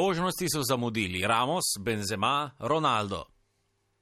Priložnosti so zamudili Ramos, Benzema, Ronaldo.